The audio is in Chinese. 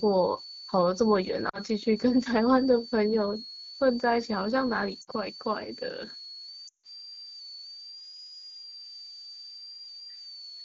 果跑了这么远，然继续跟 台湾的朋友混在一起，好像哪里怪怪的。